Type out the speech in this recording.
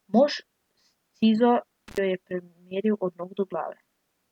Mož s cizo jo je premeril od nog do glave.